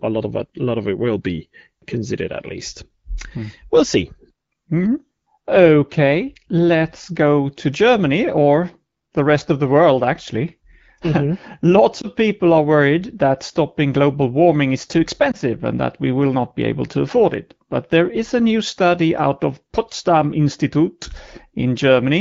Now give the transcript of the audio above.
a, lot of it, a lot of it will be considered at least. Hmm. We'll see. hmm Okay, let's go to Germany or the rest of the world actually. Mm-hmm. Lots of people are worried that stopping global warming is too expensive and that we will not be able to afford it. But there is a new study out of Potsdam Institute in Germany